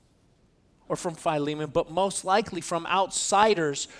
or from Philemon, but most likely from outsiders